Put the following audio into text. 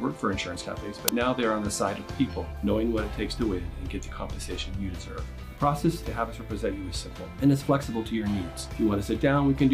worked for insurance companies, but now they're on the side of people, knowing what it takes to win and get the compensation you deserve. The process to have us represent you is simple and is flexible to your needs. If you want to sit down, we can do